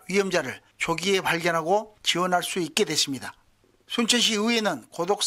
위험자를 조기에 발견하고 지원할 수 있게 됐습니다. 순천시 의회는 고독사